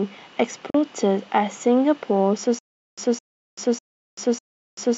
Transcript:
exploited as Singapore society